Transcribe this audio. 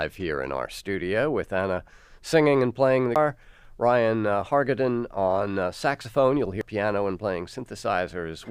here in our studio with Anna singing and playing the guitar. Ryan uh, Hargadon on uh, saxophone. You'll hear piano and playing synthesizer as